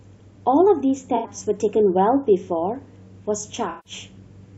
all of these steps were taken well before was charge